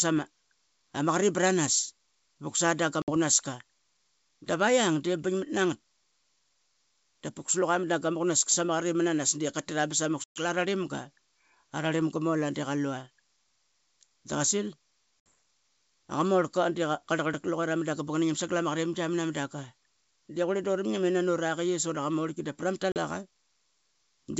sama qarim pranas vuksa danga qunaska dap a yiang de bingmat nangat. dapvuk sluqa ma qunaska sama qarimmnanas. de qatria bsamu sagal a rarlimga. ararlimga ma olan de qalua. Da qasil. aqa morlka qa rlaqqralk luqera ma danga ba gan ingim sagal ama qarimgi mna madanga. Dequrli dura mngim i nani vuk suraqie ma orlka vrama talaqa de